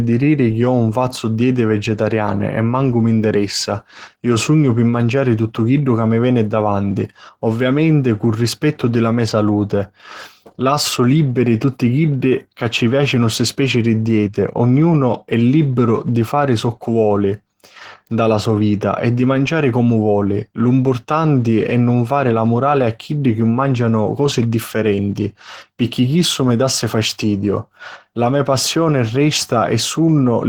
di diri chi iu nun fazzu dieti vegetariani e mancu m'interessa. Iu sugnu pi manciari tuttu chiddu ca mi veni davanti, ovviamenti cu rispettu di la me saluti. Lassu lìbiri tutti chiddi ca ci piàcinu sta speci di dieti. Ognunu è lìbiru di fari zoccu voli nta la so vita e di manciari comu voli. Lu mpurtanti è nun fari la murali a chiddi chi màncianu cosi differenti; picchì chissu mi dassi fastidiu. La me passioni resta e sunnu